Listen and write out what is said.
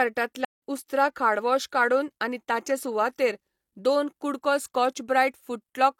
कार्टांतल्यान उस्त्रा खाड वॉश काडून आनी ताचे सुवातेर दोन कु़डको स्कॉच ब्राईट फुटलॉक